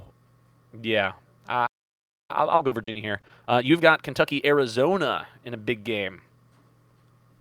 yeah, I'll, I'll, go Virginia here. Uh, you've got Kentucky, Arizona in a big game.